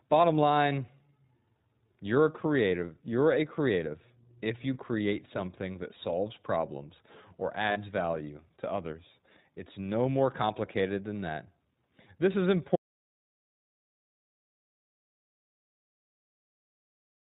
Bottom line, you're a creative, you're a creative if you create something that solves problems or adds value to others. It's no more complicated than that. This is important create